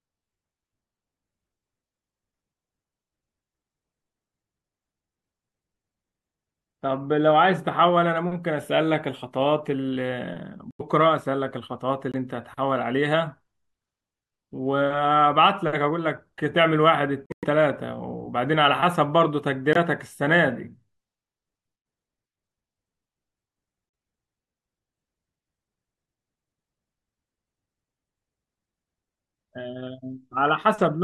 طب لو عايز تحول انا ممكن اسالك الخطوات اللي بكره اسالك الخطوات اللي انت هتحول عليها وابعت لك اقول لك تعمل واحد اتنين تلاته وبعدين على حسب برضو تقديراتك السنه دي آه، على حسب